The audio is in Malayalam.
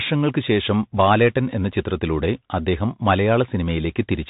വർഷങ്ങൾക്ക് ശേഷം ബാലേട്ടൻ എന്ന ചിത്രത്തിലൂടെ അദ്ദേഹം മലയാള സിനിമയിലേക്ക് തിരിച്ചെത്തി.